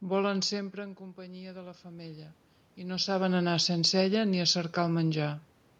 Volen sempre en companyia de la femella, i no saben anar sense ella ni a cercar el menjar.